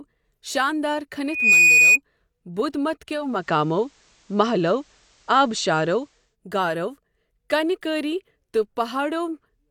شانٛدار کھٔنِتھ مٔنٛدِرو، بُدھ مت کٮ۪و مقامَو، مَحلَو، آبشارو، غارو، کَنہِ کٲری تہٕ پہٲڑِو